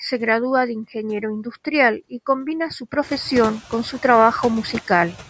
se gradúa de Ingeniero Industrial y combina su profesión con su trabajo musical.